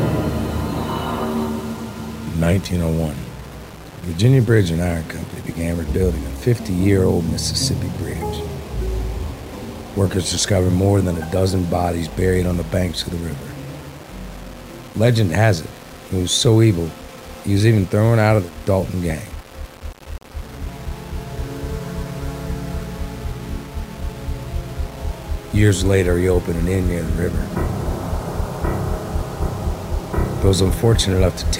1901, Virginia Bridge and Iron Company began rebuilding a 50 year old Mississippi bridge. Workers discovered more than a dozen bodies buried on the banks of the river. Legend has it, he was so evil, he was even thrown out of the Dalton gang. Years later, he opened an inn near the river. Those unfortunate enough to